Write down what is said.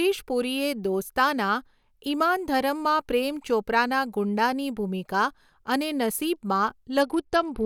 પુરીએ દોસ્તાના, ઈમાન ધરમમાં પ્રેમ ચોપરાના ગુંડાની ભૂમિકા અને નસીબમાં લઘુત્તમ